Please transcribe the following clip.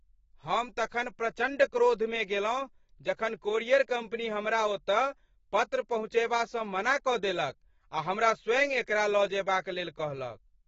हम तखन प्रचण्ड क्रोध में गेलहुँ जखन कोरियर कम्पनी हमरा ओतऽ पत्र पहुँचयबासँ मना कऽ देलक आ हमरा स्वयँ एकरा लऽ जेबाक लेल कहलक।